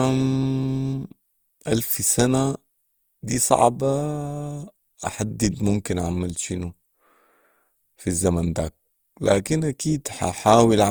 ا، لف سنه دي صعبا احدد ممكن اعمل شنو في الزمن داك لكن اكيد حاحاول